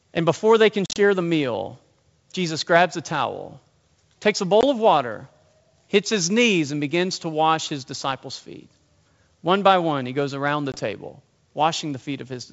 And before they can share the meal, Jesus grabs a towel, takes a bowl of water, hits his knees, and begins to wash his disciples' feet. One by one, he goes around the table, washing the feet of his